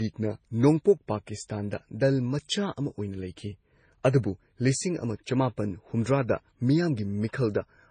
ꯂꯤꯒꯅ ꯅꯣꯡꯄꯣꯛ ꯄꯥꯀꯤꯁꯇꯥꯟꯗ ꯗꯜ ꯃꯆꯥ ꯑꯃ ꯑꯣꯏꯅ ꯂꯩꯈꯤ ꯑꯗꯨꯕꯨ ꯂꯤꯁꯤꯡ ꯑꯃ ꯆꯃꯥꯄꯟ ꯍꯨꯝꯗ꯭ꯔꯥꯗ ꯃꯤꯌꯥꯝꯒꯤ ꯃꯤꯪꯈꯜꯗ